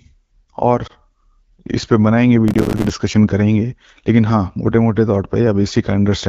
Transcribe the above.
और इस पर बनाएंगे वीडियो की डिस्कशन करेंगे लेकिन हाँ मोटे मोटे तौर पर अब इसी का अंडरस्टैंडिंग